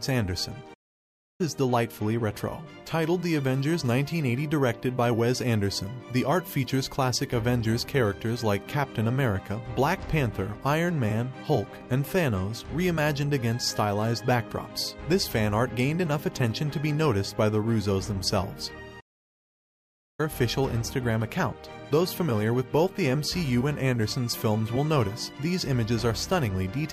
Anderson, is delightfully retro. Titled The Avengers 1980 directed by Wes Anderson, the art features classic Avengers characters like Captain America, Black Panther, Iron Man, Hulk, and Thanos reimagined against stylized backdrops. This fan art gained enough enough attention to be noticed by the Russos themselves, official Instagram account. Those familiar with both the MCU and Anderson's films will notice these images are stunningly detailed